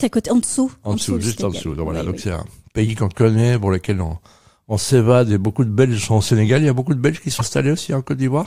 à côté, en dessous. En, dessous, juste en dessous. Donc voilà, c'est un pays qu'on connaît, pour lequel on, on s'évade et beaucoup de Belges sont au Sénégal. Il y a beaucoup de Belges qui sont installés aussi en Côte d'Ivoire